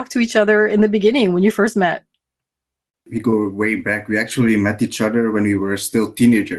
to each other in the beginning when you first met? We go way back. We actually met each other when we were still teenagers.